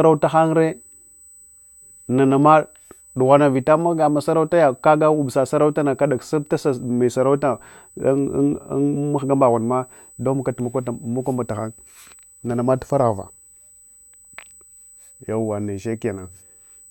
masarauta hanghure, nanama dughuwanga vit mahga sarantana dughuwan kaya mahge sarantane kadasuptasa mesaranta unmahgun baghunma da’umatka makun baghan nechma turarava yauwa niche kenan.